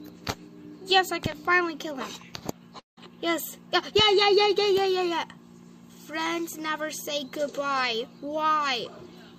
Yes, I can finally kill him. Yes. Yeah, yeah, yeah, yeah, yeah, yeah, yeah, Friends never say goodbye. Why?